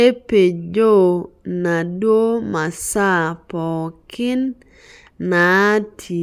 nepejoo naduo masaa pooki natiike